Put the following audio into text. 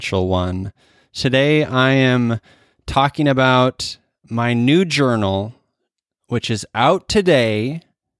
one. Today, I am talking about my new journal, which is out today,